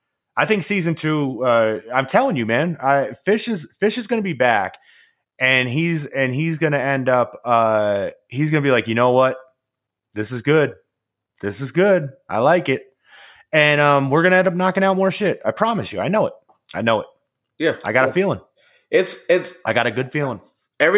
I think season two. Uh, I'm telling you, man. I, Fish is Fish is going to be back, and he's and he's going to end up. Uh, he's going to be like, you know what? This is good. This is good. I like it and um, we're gonna end up knocking out more shit. I promise you. I know it. I know it. Yeah, I got yeah. a feeling. It's it's. I got a good feeling. Every